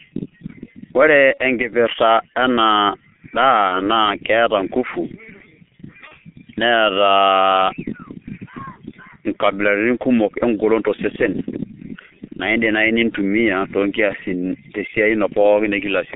ore enkipirta ena daa naa keeta nkufu, neeta inkabilaritin kumok eng'olon tosesen, naa idim naaji nintumie te siai ino e kila